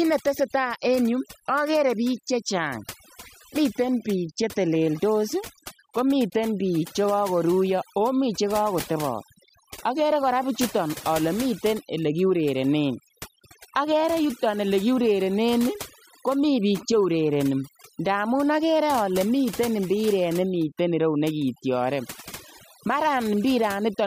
Kiit ne tesetai en Yuu agere biik chechaang miten biik che teleltos ii komiteen biik chekakoruyaa komii che kakotabaat agere kora bichutoon ale miten ole kiurerienen agere yutoon ole kiurerienen komii biik che urerenie ndamuun agere ale miten mpireet nekeurerenen ana ko nekityareen maran mpiraan nitoon